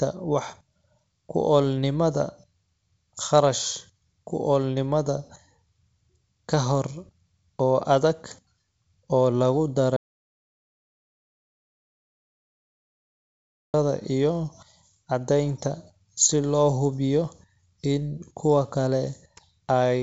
wax ku oolnimada kharash-ku-oolnimada ka hor, oo adag, oo lagu daray casharrada iyo caddaynta si loo hubiyo in kuwa kale ay